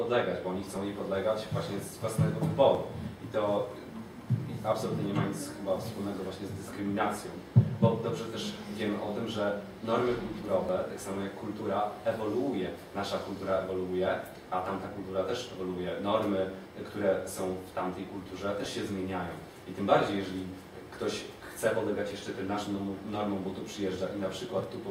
podlegać, bo oni chcą jej podlegać właśnie z własnego wyboru. I to absolutnie nie ma nic chyba wspólnego właśnie z dyskryminacją, bo dobrze też wiemy o tym, że normy kulturowe, tak samo jak kultura ewoluuje, nasza kultura ewoluuje, a tamta kultura też ewoluuje. Normy, które są w tamtej kulturze też się zmieniają. I tym bardziej, jeżeli ktoś chce podlegać jeszcze tym naszym normom, bo tu przyjeżdża i na przykład tu